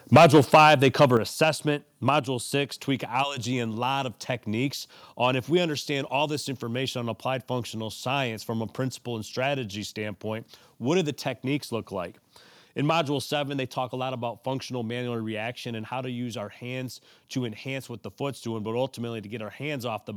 Module five, they cover assessment. Module six, tweakology and a lot of techniques on if we understand all this information on applied functional science from a principle and strategy standpoint, what do the techniques look like? In module seven, they talk a lot about functional manual reaction and how to use our hands to enhance what the foot's doing, but ultimately to get our hands off the